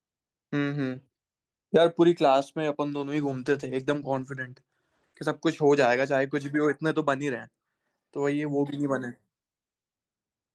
हम्म हम्म यार पूरी क्लास में अपन दोनों ही घूमते थे एकदम कॉन्फिडेंट कि सब कुछ हो जाएगा चाहे कुछ भी हो इतने तो बन ही रहे हैं तो वही है, वो भी नहीं बने